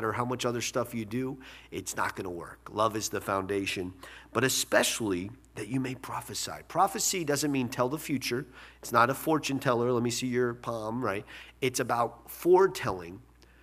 how much other stuff you do, it's not going to work. Love is the foundation, but especially that you may prophesy. Prophecy doesn't mean tell the future, it's not a fortune teller. Let me see your palm, right? It's about foretelling